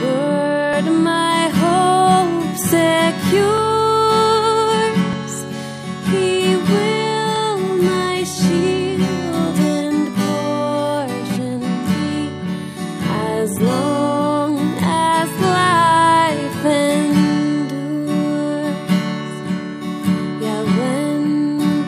word my hope secure.